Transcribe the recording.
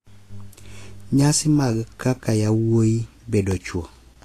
Nyasi mag kaka yawuoyi bedo chuo.